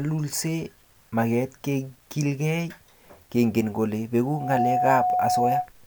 ,magat kegilgei kengen kole peku ng'alek ab asoya